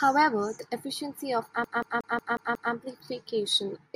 However, the efficiency of amplification